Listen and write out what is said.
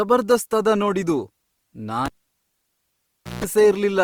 ಜಬರ್ದಸ್ತ್ ಅದ ನೋಡ್ ಇದು! ನಾ ಎಣಸೇ ಇರ್ಲಿಲ್ಲ!